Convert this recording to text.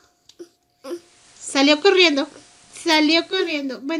Salió corriendo. Salió corriendo. Bueno,